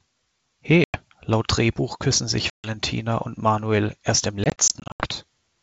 He, laut Drehbuch küssen sich Valentina und Manuel erst im letzten Akt!